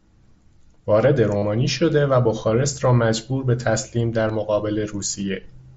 وارد رومانی شده و بخارست را مجبور به تسلیم در مقابل روسیه